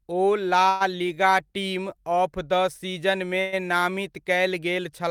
O La Liga team of the सीज़नमे नामित कयल गेल